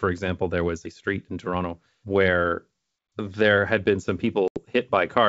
for example, there was a street in Toronto where there had been some people hit by cars.